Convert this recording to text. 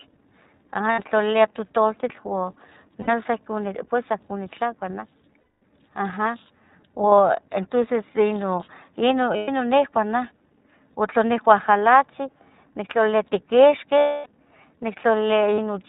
nictlalilia totultitl aja nictlalilia totultitl naj san ohcon nitlacua entonces Inon ino nicuah nah, aja oino nicuah nah aja. Tla nicuah jalahtzin. nictlalilia tiquixquitl, nictlalilia inon